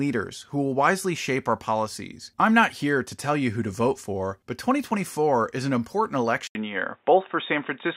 leaders who will wisely shape our policies. I'm not here to tell you who to vote for, but 2024 is an important election year, both for San Francisco